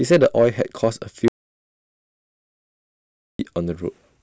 said oil had caused A few on the road